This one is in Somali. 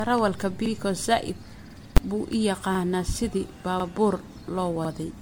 Darawlka Biko zaid buu uyaqana sidhi baburka lowadhey.